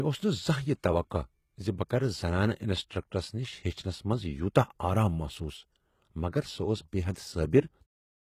اوس نہٕ زانٛہہ یہِ توقہٕ زِ بہٕ کرٕ زنانہٕ انسٹرکٹرس نش ہیٚچھنس منٛز یوتاہ آرام محسوٗس، مگر سۄ ٲس بےٚحد صٲبر تہٕ زانن